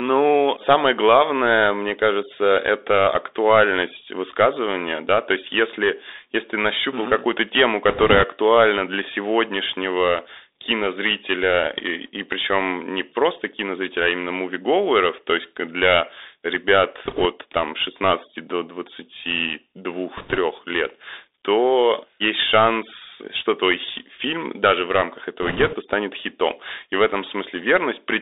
Ну, самое главное, мне кажется, это актуальность высказывания, да, то есть если, если ты нащупал угу. какую-то тему, которая актуальна для сегодняшнего кинозрителя, и, и причем не просто кинозрителя, а именно мувиговеров, то есть для ребят от там 16 до 22-3 лет то есть шанс, что твой фильм даже в рамках этого гетто станет хитом. И в этом смысле верность